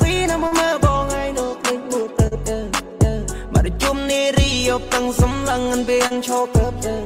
្វីនៅមើលបង pang some lung and be and choke up